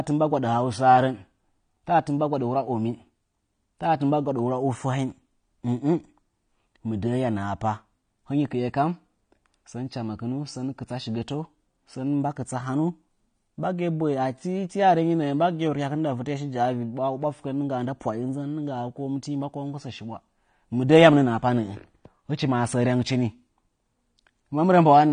ti mba gwaɗə hausarən. Taɗa tɨ mba gwaɗə wura omin, taɗa tɨ mba gwaɗə wura ɨfwahin umuh. Hiya nahapa, hɨnyi kɨe kam, sən chaməkɨnu? Sən kɨtsa shigətəu? Sən kɨtsa, hannuu? Mbagɨya boye, achitii waa nenyi nəə, mbagiya boye, mbagɨya shikɨn ndɨɗangən fətə hɨya shi ja'a komu nda ko mu, nɨngga'a ɓwakɨvən nda pwa'i ɨnzən tii mba ko nggosə shi ɓwa. Mɨ də'ə hiya nahapa nə'ə, hɨchi masa sə rengchi nii. Hɨmə mɨ rə mbawan